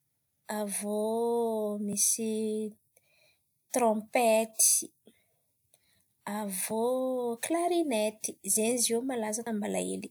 avy iô misy trompety, avy iô klarinety zain̈y izy iô no malaza tamin'ny mbala hely.